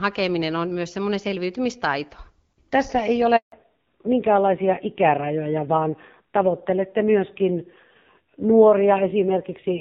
hakeminen on myös semmoinen selviytymistaito tässä ei ole minkäänlaisia ikärajoja, vaan tavoittelette myöskin nuoria esimerkiksi,